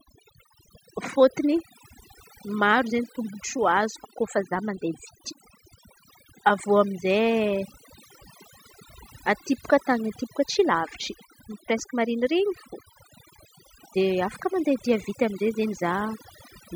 fôtony maro izen̈y tombotso azoko kôfa za mande vity. Avy eo amy izey aty bôka tan̈y aty bôka tsy lavitsy presiky marin̈iriny fô de afaka mandeha vity izen̈y za